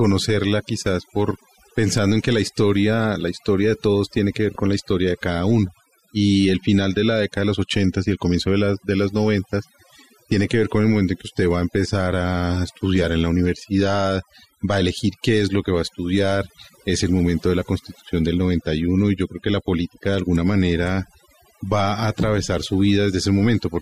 conocerla quizás por pensando en que la historia, la historia de todos tiene que ver con la historia de cada uno. Y el final de la década de los 80 y el comienzo de las, de las tiene que ver con el momento en que usted va a empezar a estudiar en la universidad, va a elegir qué es lo que va a estudiar, es el momento de la constitución del 91 y yo creo que la política de alguna manera va a atravesar su vida desde ese momento,